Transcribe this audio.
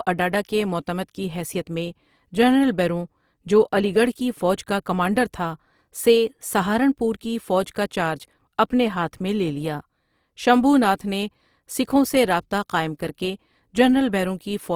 لاکواڈاڈا کے معتمد کی حیثیت میں جنرل بروں جو علی گڑھ کی فوج کا کمانڈر تھا سے سہارنپور کی فوج کا چارج اپنے ہاتھ میں لے لیا شمبھو ناتھ نے سکھوں سے رابطہ قائم کرکے جنرل بروں کی